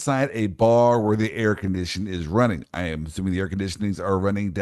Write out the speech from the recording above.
a bar where the air condition is running? I am assuming the air conditionings are running